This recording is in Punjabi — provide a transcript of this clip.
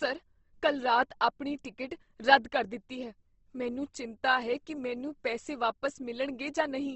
ਸਰ, ਕੱਲ੍ਹ ਰਾਤ ਆਪਣੀ ਟਿਕਟ ਰੱਦ ਕਰ ਦਿੱਤੀ ਹੈ। ਮੈਨੂੰ ਚਿੰਤਾ ਹੈ ਕੀ ਮੈਨੂੰ ਪੈਸੇ ਵਾਪਸ ਮਿਲਣਗੇ ਜਾਂ ਨਹੀਂ।